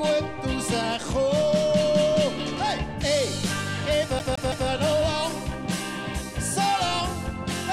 goed toe zijn goot. Hey, hey, al lang, zo lang